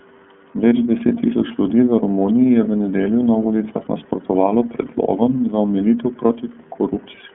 Več deset tisoč ljudi v Romuniji je v nedeljo na ulicah nasprotovalo predlogom za omilitev protikorupcijske